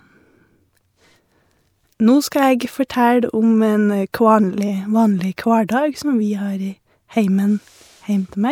Nå skal jeg fortelle om en kvanli vanlig hverdag som vi har i heimen heim til meg.